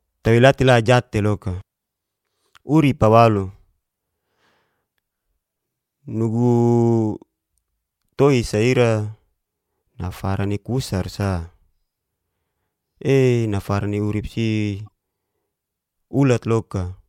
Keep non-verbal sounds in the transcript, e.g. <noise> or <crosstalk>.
tewei la te la jat'teloka, uripa walu, <hesitation> toi sa ira nafara ni kusar sa, eey nafara ni urip si ulat loka.